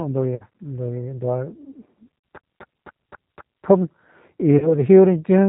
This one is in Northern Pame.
ndu bandua tjung y dijiu rañkiji